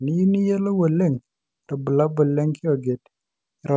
teneiyieu niyiolou oleng irbulabol le nkiyioget,